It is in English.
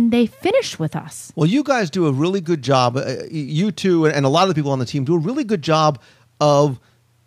they finish with us. Well, you guys do a really good job. Uh, you two and a lot of the people on the team do a really good job of